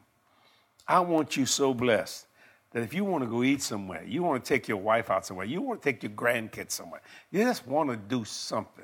I want you so blessed that if you want to go eat somewhere, you want to take your wife out somewhere, you want to take your grandkids somewhere, you just want to do something